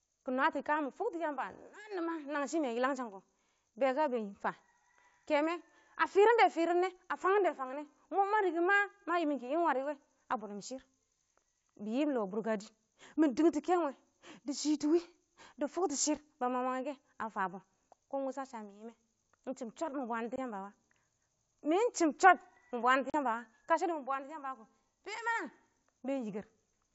kɪ nwatɔ ka mɪ fʊktɔ yamba a nwa nɪman nangshɪ mɛ yɪlangshang kɔ, bɛ ka bɛ fa kɛmwɛ a fɪrɪndɛ fɪrɪndɛ a fangɪn nɛdɛ, fangɪn ɪgn mɔ ma ma yɪmɪn kɪ yɪm warɪ wɛ, a bʊnʊm shɪrr kɪ yɪm lɔ bʊrka dɪɪn mɪ dɪntʊ kɛnwɛ dɪ shɪtʊ wɪ dɪ fʊktɔ shɪrr ba mamg mange kɛ a fabɔ kɔn ɪng wʊshɔ a sha Mɪ Yɪmɛ ɪng chim chod mɪ bwaantɔ yamba wa mɪ ɪng chɪn chod mɪ bwaantɔ yamba wa kashɪ mɪ bwanktɔ yamba wɔ kɔ be na ma yɪkɛr